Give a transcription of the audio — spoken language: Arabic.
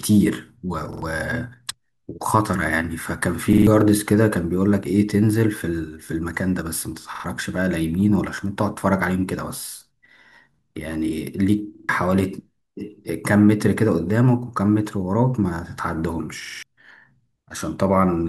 كتير و- و- وخطره يعني فكان في جاردس كده كان بيقول لك ايه تنزل في ال- في المكان ده بس ما تتحركش بقى لا يمين ولا شمال تقعد تتفرج عليهم كده بس يعني ليك حوالي كام متر كده قدامك وكام متر وراك ما تتعدهمش عشان طبعا